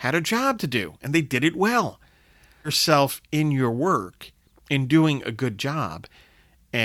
had a job to do, and they did it well. yourself in your work, in doing a good job, and